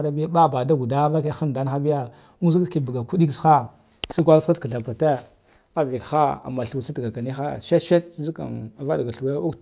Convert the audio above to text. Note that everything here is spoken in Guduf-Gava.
nde vig khingare uk zik buga kulita kha sukgwa da tighatha avikha ama thu tsitiakha shek shek gile in vatga thuwe ink